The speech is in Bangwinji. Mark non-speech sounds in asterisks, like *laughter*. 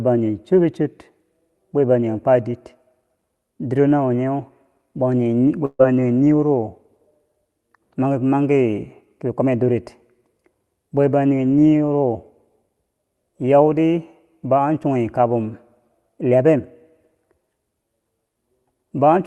bangjinghe chobi chwod bwebangjinghe kwa dir- diro nawo nyeu *hesitation* bwebangjinghe nii wuro yau di bo an chunyi kabum liyabem baa